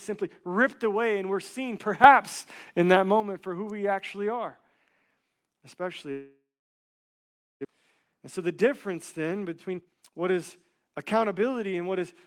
simply ripped away and we're seen perhaps in that moment for who we actually are, especially And so the difference then between what is accountability and what is